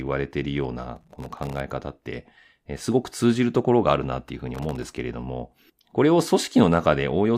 言われているようなこの考え方って、すごく通じるところがあるなっていうふうに思うんですけれども、これを組織の中で応用